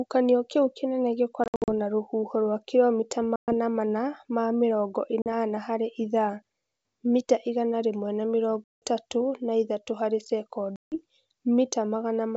kihuhũkanio kiu kinene gikoragwo na rũhuho rwa kiromita magana mana ma mĩrongo ĩnana harĩ ithaa (mita igana rĩmwe na mĩrongo ĩtatũ na ithatũ harĩ sekondi; mita magana